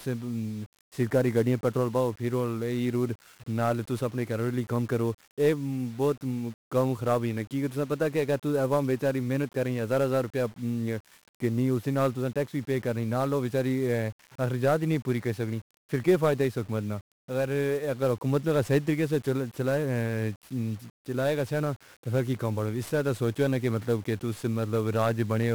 تے سرکاری گاڑیاں پٹرول بھراؤ پھر اوہی روڈ نال توں اپنے لیے کم کرو۔ ایہ بہت گھٹ خرابی ہے ناں کہ تساں پتہ کیہڑے اگر عوام بچارے محنت کرن یا ہزاراں روپے کماون پر اسیں نال ٹیکس وی پے کرنا پے تے اوہ بچارے اخراجات پورے نہیں کر سکدے پھر کیا فائدہ ہے سمجھ لو ناں اگر حکومت صحیح طریقے نال چلاؤے گا ناں تو کیہڑی کمپنی اس توں سوچے گی ناں کہ مطلب توں ساڈا راج بنے